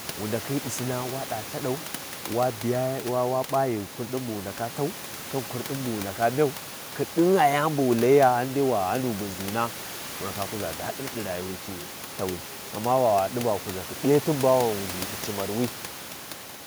wu ndaka Sina ma a Cu’utu, Saidai wanha duru kwanani kawai bu ɓusau, khin---khin Lhuna, Lhuni cangwan ai P’iyau, Lhuni mun amma mun ghi Layaa tsirenu, ghi sapi Layakhi be balangu, a P’i Balangi balangi hyi